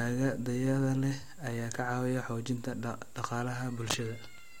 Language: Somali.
Dalagga tayada leh ayaa ka caawiya xoojinta dhaqaalaha bulshada.